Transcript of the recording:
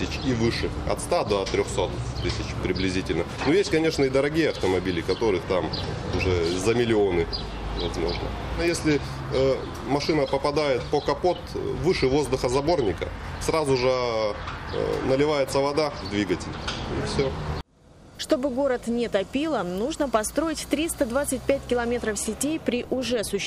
и выше. От 100 до 300 тысяч приблизительно. Но ну, есть, конечно, и дорогие автомобили, которых там уже за миллионы возможно. Если э, машина попадает по капот выше воздухозаборника, сразу же э, наливается вода в двигатель. И все. Чтобы город не топило, нужно построить 325 километров сетей при уже